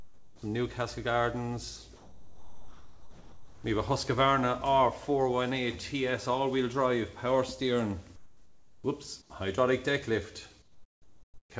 Some Newcastle Gardens. We have a Husqvarna R418 TS all-wheel drive power steering. Whoops, hydraulic deck lift.